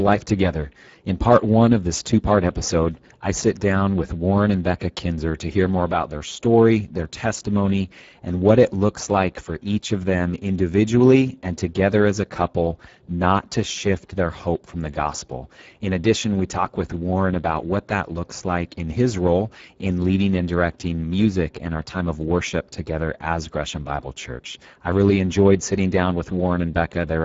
Life Together. In part one of this two part episode, I sit down with Warren and Becca Kinser to hear more about their story, their testimony, and what it looks like for each of them individually and together as a couple not to shift their hope from the gospel. In addition, we talk with Warren about what that looks like in his role in leading and directing music and our time of worship together as Gresham Bible Church. I really enjoyed sitting down with Warren and Becca. They're